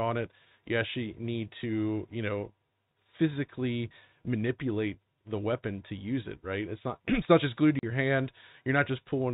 on it, you actually need to you know physically manipulate the weapon to use it. Right? It's not it's not just glued to your hand. You're not just pulling